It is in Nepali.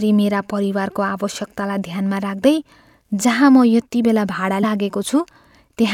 मेरा परिवारको आवश्यकतालाई ध्यानमा राख्दै जहाँ म यतिबेला भाडा लागेको छु,